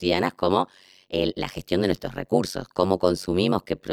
cotidianas como la gestión de nuestros recursos, cómo consumimos, qué